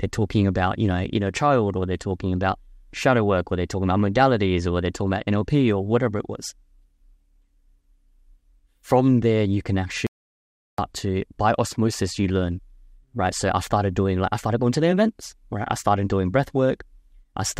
they're talking about you know you know child, or they're talking about shadow work, or they're talking about modalities, or they're talking about NLP, or whatever it was from there you can actually start to by osmosis you learn right so i started doing like i started going to the events right i started doing breath work i